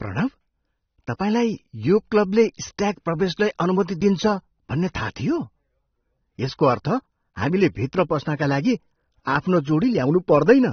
प्रणव, तपाईँलाई यो क्लबले स्ट्याग प्रवेशलाई अनुमति दिन्छ भन्ने थाहा थियो? यसको अर्थ हामीले भित्र पस्नाका लागि आफ्नो जोडी ल्याउनु पर्दैन!